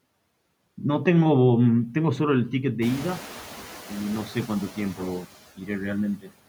no tengo, mm, tengo solo el ticket de ida y no sé cuánto tiempo iré realmente.